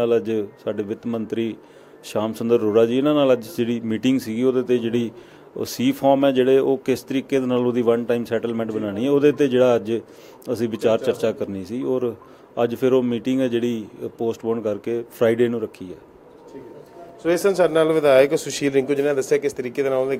ਨਾਲ ਅੱਜ ਸਾਡੇ ਵਿੱਤ ਮੰਤਰੀ ਸ਼ਾਮ ਸੁੰਦਰ ਰੋੜਾ ਜੀ ਇਹਨਾਂ ਨਾਲ ਅੱਜ ਜਿਹੜੀ ਮੀਟਿੰਗ ਸੀਗੀ ਉਹਦੇ ਤੇ ਜਿਹੜੀ ਉਹ ਸੀ ਫਾਰਮ ਹੈ ਜਿਹੜੇ ਉਹ ਕਿਸ ਤਰੀਕੇ ਦੇ ਨਾਲ ਉਹਦੀ ਵਨ ਟਾਈਮ ਸੈਟਲਮੈਂਟ ਬਣਾਣੀ ਹੈ ਉਹਦੇ ਤੇ ਜਿਹੜਾ ਅੱਜ ਅਸੀਂ ਵਿਚਾਰ ਚਰਚਾ ਕਰਨੀ ਸੀ ਔਰ ਅੱਜ ਫਿਰ ਉਹ ਮੀਟਿੰਗ ਹੈ ਜਿਹੜੀ ਪੋਸਟਪੋਨ ਕਰਕੇ ਫਰਾਈਡੇ ਨੂੰ ਰੱਖੀ ਹੈ ਸੋ ਇਸ ਸੰਸਾਰ ਨਾਲ ਵਿਧਾਇਕ ਸੁਸ਼ੀਲ ਰਿੰਕੂ ਜੀ ਨੇ ਦੱਸਿਆ ਕਿਸ ਤਰੀਕੇ ਦੇ ਨਾਲ ਉਹਨਾਂ